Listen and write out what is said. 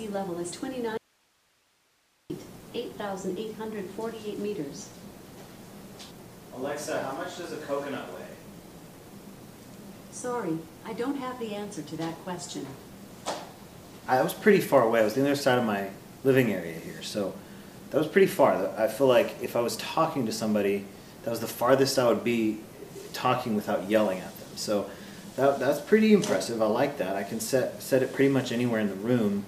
level is 29,029 8,848 meters. Alexa, how much does a coconut weigh? Sorry, I don't have the answer to that question. I was pretty far away. I was the other side of my living area here, so that was pretty far. I feel like if I was talking to somebody, that was the farthest I would be talking without yelling at them. So that, that's pretty impressive. I like that. I can set, set it pretty much anywhere in the room